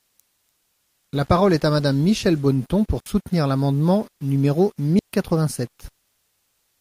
La parole est à Madame Michèle Bonneton, pour soutenir l’amendement numéro mille quatre-vingt-sept.